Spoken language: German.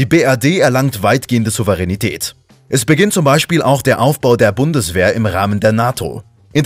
Die BRD erlangt weitgehende Souveränität. Es beginnt zum Beispiel auch der Aufbau der Bundeswehr im Rahmen der NATO. In